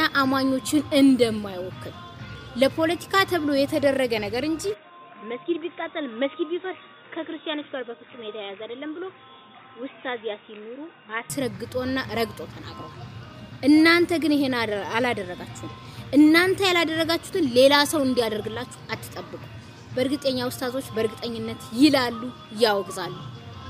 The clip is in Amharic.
አማኞችን እንደማይወክል ለፖለቲካ ተብሎ የተደረገ ነገር እንጂ መስጊድ ቢቃጠል መስጊድ ቢፈርስ ከክርስቲያኖች ጋር በፍጹም የተያያዘ አይደለም ብሎ ውስታዝ ያሲን ኑሩ አስረግጦና ረግጦ ተናግሯል። እናንተ ግን ይሄን አላደረጋችሁም። እናንተ ያላደረጋችሁትን ሌላ ሰው እንዲያደርግላችሁ አትጠብቁ። በእርግጠኛ ውስታዞች በእርግጠኝነት ይላሉ፣ ያወግዛሉ።